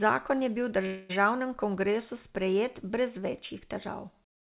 Zakon je bil v državnem kongresu sprejet brez večjih težav.